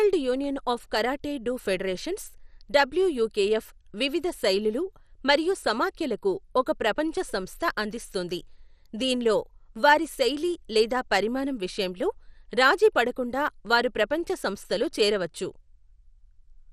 Union of karate do federations, WUKF వివిధ శైలులు మరియు సమాఖ్యలకు ఒక ప్రపంచ సంస్థ అందిస్తుంది, దీనిలో వారి శైలి లేదా పరిమాణం విషయంలో రాజీపడకుండా వారు ప్రపంచ సంస్థలో చేరవచ్చు.